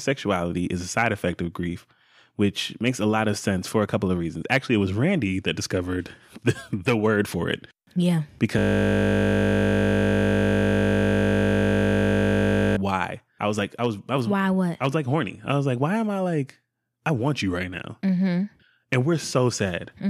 hypersexuality is a side effect of grief, which makes a lot of sense for a couple of reasons. Actually, it was Randy that discovered the, the word for it. Yeah. Because why. I was like, I was, I was, why what? I was like horny. I was like, why am I like, I want you right now. Mm-hmm. And we're so sad.